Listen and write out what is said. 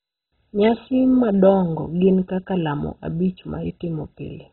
Nyasi madongo gin kaka lamo abich ma itimo pile,